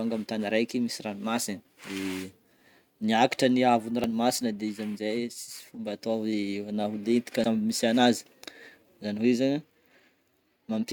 tonga amin'ny tany raiky misy ranomasina de niakatra ny ahavon'ny ranomasina de izy amin'jay tsisy fomba atao hoe na holentika sambo misy anazy, zany hoe zegny